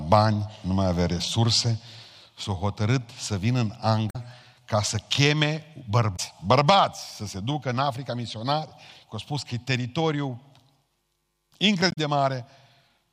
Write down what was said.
bani, nu mai avea resurse, s-a hotărât să vină în Anglia ca să cheme bărbați, bărbați, să se ducă în Africa misionari, că au spus că e teritoriu incredibil de mare,